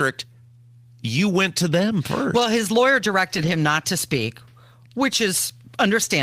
you went to them first. Well, his lawyer directed him not to speak, which is understandable.